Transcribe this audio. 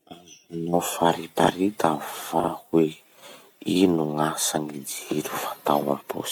Azonao fariparita va hoe ino gn'asan'ny jiro fatao amposy?